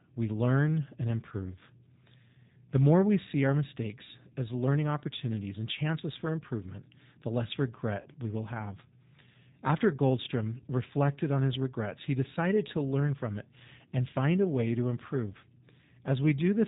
we learn and improve. The more we see our mistakes as learning opportunities and chances for improvement, the less regret we will have. After Goldsmith reflected on his regrets, he decided to learn from it and find a way to improve. As we do this